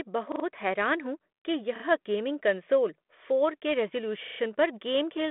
बहुत हैरान हूँ कि यह gaming console four K resolution पर गेम खेल